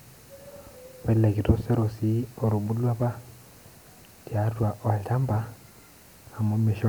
wele kito sero sii otubulua apa tiatua olchamba amu misho